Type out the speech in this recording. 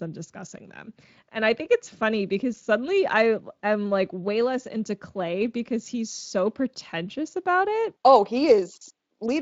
and discussing them. And I think it's funny because suddenly I am like way less into Clay because he's so pretentious about it. Oh, he is leader